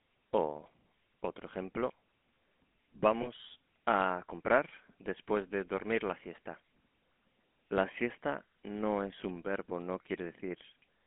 O, otro ejemplo, vamos a comprar después de dormir la siesta. La siesta no es un verbo, no quiere decir